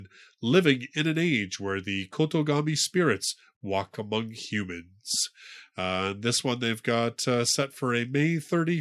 living in an age where the Kotogami spirits walk among humans. Uh, this one they've got uh, set for a May